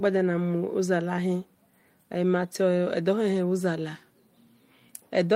ukpede na mujzala - hen o'e matio edohen hen bhu kpede bhu zala